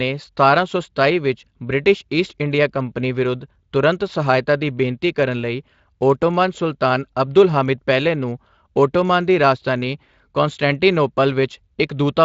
ਨੇ ਸਤਾਰਾਂ ਸੌ ਸਤਾਸੀ ਵਿੱਚ ਬ੍ਰਿਟਿਸ਼ ਈਸਟ ਇੰਡੀਆ ਕੰਪਨੀ ਵਿਰੁੱਧ ਤੁਰੰਤ ਸਹਾਇਤਾ ਦੀ ਬੇਨਤੀ ਕਰਨ ਲਈ ਓਟੋਮਾਨ ਸੁਲਤਾਨ ਅਬਦੁਲ ਹਾਮਿਦ ਪਹਿਲੇ ਨੂੰ ਓਟੋਮਾਨ ਦੀ ਰਾਜਧਾਨੀ ਕੌਂਸਟੈਂਟੀਨੋਪਲ ਵਿੱਚ ਇੱਕ